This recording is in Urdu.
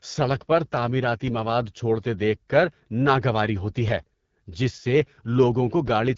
سڑک پر تعمیراتی مواد چھوڑتے دیکھ کر ناگواری ہوتی ہے جس سے لوگوں کو گاڑی